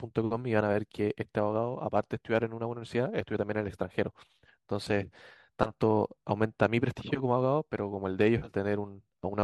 punto com y van a ver que este abogado, aparte de estudiar en una universidad, estudia también en el extranjero. Entonces, tanto aumenta mi prestigio como abogado, pero como el de ellos al tener un, a un